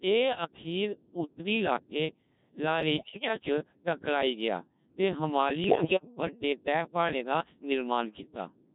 एह्‌‌ अखीर उत्तरी इलाके, लारेशिया च टकराई गेआ ते हमालिया दे बड्डे तैह्‌‌ प्हाड़ें दा निर्माण कीता।